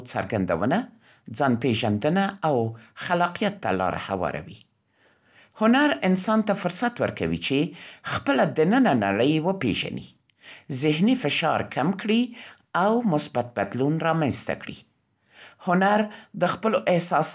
څرګندونه، ځان‌پېژندنه او خلاقیت ته لاره هواروي. هنر انسان ته فرصت ورکوي چې خپله دننه نړۍ وپېژني، ذهني فشار کم کړي او مثبت بدلون رامنځته کړي. هنر د خپلو احساساتو